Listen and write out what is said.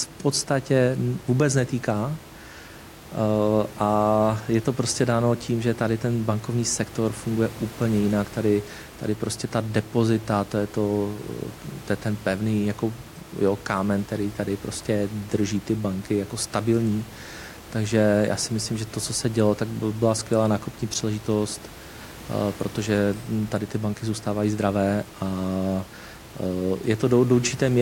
v podstatě vůbec netýká. Eh, a je to prostě dáno tím, že tady ten bankovní sektor funguje úplně jinak. Tady, tady prostě ta depozita, to je, to, to je ten pevný jako, jo, kámen, který tady prostě drží ty banky jako stabilní. Takže já si myslím, že to, co se dělo, tak byla skvělá nákupní příležitost, eh, protože tady ty banky zůstávají zdravé a Eh, je to do, do určité